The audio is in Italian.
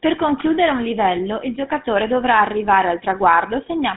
Per concludere un livello il giocatore dovrà arrivare al traguardo segnato